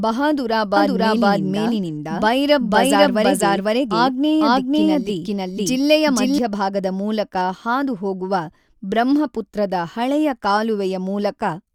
ಬಹಾದುರಾಬಾದ್ ಮೇಲಿನಿಂದ ಭೈರಬ್ ಬಜಾ಼ರ್‌ವರೆಗೆ ಆಗ್ನೇಯ ದಿಕ್ಕಿನಲ್ಲಿ ಜಿಲ್ಲೆಯ ಮಧ್ಯಭಾಗದ ಮೂಲಕ ಹಾದುಹೋಗುವ ಬ್ರಹ್ಮಪುತ್ರದ ಹಳೆಯ ಕಾಲುವೆಯ ಮೂಲಕ